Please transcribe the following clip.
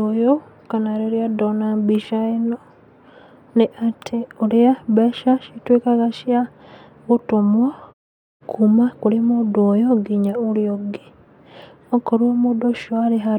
ũyũ kana rĩrĩa ndona mbica ĩno, nĩ atĩ ũrĩa mbeca citwĩkaga cia gũtũmwo, kuma kũrĩ mũndũ ũyũ nginya ũyũ ũngĩ, okorwo mũndũ ũcio arĩ handũ